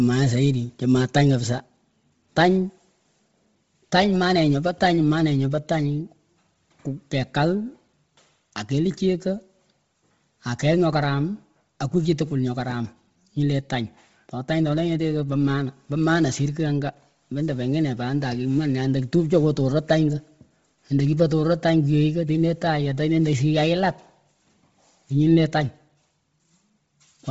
chamaeh zaidi chamah tany kabisa tany tany monenyih pa tany manenyih nyopa tany kuh kekak akeluh chekah akey nyoh karam akwiychil tkwul nyoh karam nyileh tany totany tolenyeteh pah maana pah maana sir kigh angah mendah pengine pat ndah kih maan nyandah tupchoh nyo torot tonyekeh endah kipah torot tany kwihkan tinih le tagh atalendah hiyah yilat nyinleh tany